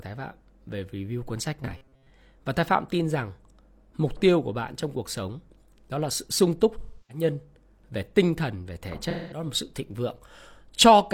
Thái Phạm về review cuốn sách này. Và Thái Phạm tin rằng mục tiêu của bạn trong cuộc sống đó là sự sung túc nhân về tinh thần về thể chất một sự thịnh vượng cho